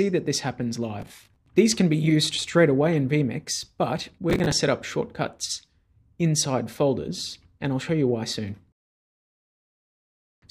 that this happens live. These can be used straight away in vMix, but we're going to set up shortcuts inside folders, and I'll show you why soon.